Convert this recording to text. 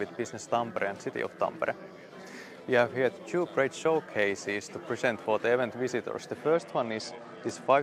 with Business Tampere and City of Tampere. We have here two great showcases to present for the event visitors. The first one is this